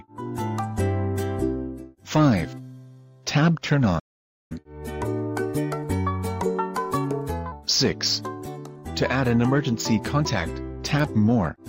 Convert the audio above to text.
5. Tab turn on. 6. To add an emergency contact, tap More.